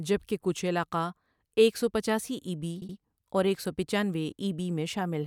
جبکہ کچھ علاقہ ایک سو پچاسی ای بی اور ایک سو پچانوے ای بی میں شامل